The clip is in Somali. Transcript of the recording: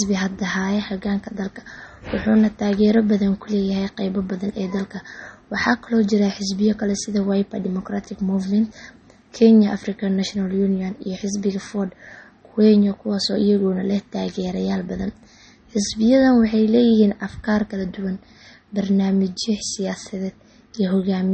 xisbiga hadda haya hoggaanka dalka wuxuuna taageero badan ku leeyahay qaybo badan oo dalka ah. Waxaa kaloo jira xisbiyo kale sida wiper democratic movement, kenya african national union iyo xisbiga ford kenya kuwaas oo iyaguna leh taageerayaal badan. Xisbiyadan waxay leeyihiin afkaar kala duwan, barnaamijyo siyaasadeed iyo hogaamiyeyaal